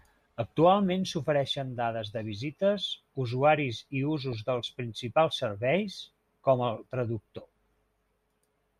Actualment s'ofereixen dades de visites, usuaris i usos dels principals serveis, com el traductor.